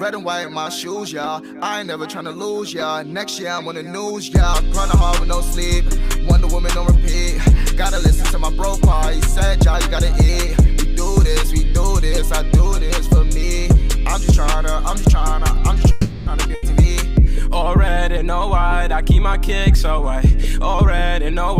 Red and white in my shoes, y'all. I ain't never trying to lose, y'all. Next year I'm on the news, y'all. Grinding hard with no sleep. Wonder Woman don't repeat. Gotta listen to my bro, pa. He said, y'all, you gotta eat. I keep my kicks so white. All red and all